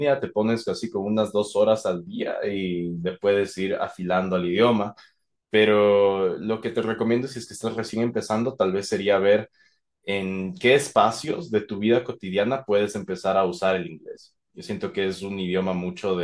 línea, te pones así como unas dos horas al día y le puedes ir afilando al idioma. Pero lo que te recomiendo si es que estás recién empezando, tal vez sería ver en qué espacios de tu vida cotidiana puedes empezar a usar el inglés. Yo siento que es un idioma mucho